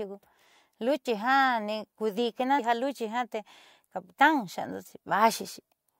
tiuku luchi jiaa te capitán xa'ana te va'axixi